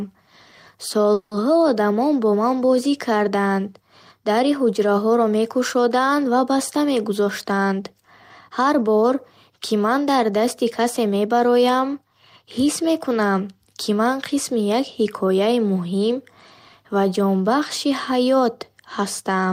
Солҳо одамон бо ман бозӣ карданд, дари ҳуҷраҳоро мекушоданд ва баста мегузоштанд. Ҳар бор, ки ман дар дасти касе мебароям, ҳис мекунам, ки ман қисми як ҳикояи муҳим ва ҷонбахши ҳаёт ҳастам.